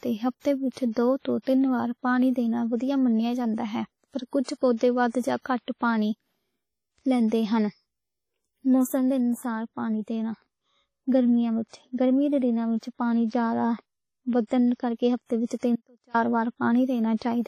تے ہفتے وچ دو توں تین وار پانی دینا مناسب سمجھیا جاندا ہے۔ پر کجھ پودے وادھ پانی لیندے ہن۔ موسم دے نال پانی دی لوڑ بدل دی ہے۔ گرمیاں وچ ہفتے وچ تین چار وار پانی دینا چاہیدا